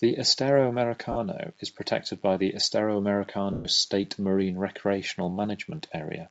The Estero Americano is protected by the Estero Americano State Marine Recreational Management Area.